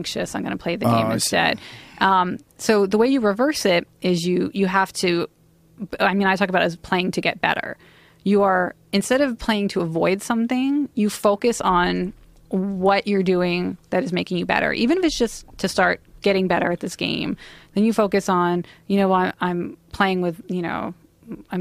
anxious, I'm going to play the oh, game I instead. Um, so the way you reverse it is you you have to. I mean, I talk about as playing to get better. You are instead of playing to avoid something, you focus on what you're doing that is making you better, even if it's just to start getting better at this game. Then you focus on, you know, what I'm playing with, you know,